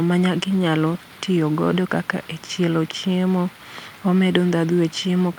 ma ginyalo tiyo godo kaka e chielo chiemo, omedo ndhadhu e chiemo